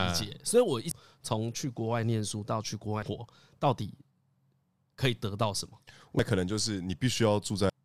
理解。所以我一从去国外念书到去国外活，到底可以得到什么？我可能就是你必须要住在